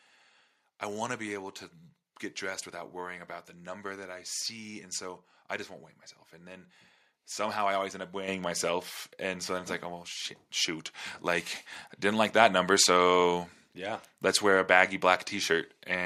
I want to be able to get dressed without worrying about the number that I see. And so I just won't weigh myself. And then somehow I always end up weighing myself. And so then it's like, oh, well, shit, shoot. Like, I didn't like that number. So yeah, let's wear a baggy black t shirt